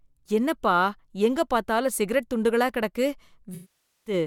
என்னப்பா, எங்க பார்த்தாலும் சிகரெட் துண்டுகளா கிடக்கு, இது.